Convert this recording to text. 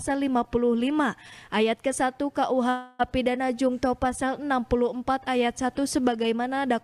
pasal 55 ayat ke-1 KUH pidana Jungto pasal 64 ayat 1 sebagaimana